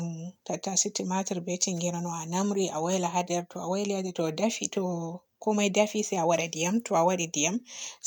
tattase, tumatir, be tingere, no a namri se a wayla haa nder. To a wayli haa nder to dafi to komai defi se a waada ndiyam, to a waaɗi ndiyam